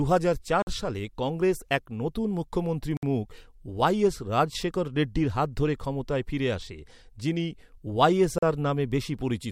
দুহাজার চার সালে কংগ্রেস এক নতুন মুখ্যমন্ত্রী মুখ, ওয়াই.এস রাজশেখর রেড্ডির হাত ধরে ক্ষমতায় ফিরে আসে, যিনি ওয়াই.এস.আর নামে বেশি পরিচিত।